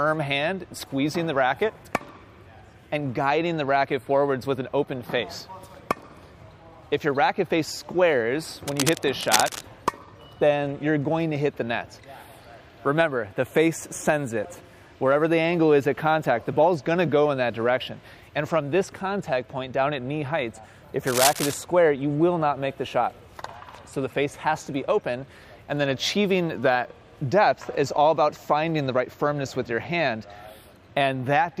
hand, squeezing the racket and guiding the racket forwards with an open face. If your racket face squares when you hit this shot, then you're going to hit the net. Remember, the face sends it. Wherever the angle is at contact, the ball's gonna go in that direction. And from this contact point down at knee height, if your racket is square, you will not make the shot so the face has to be open. And then achieving that depth is all about finding the right firmness with your hand. And that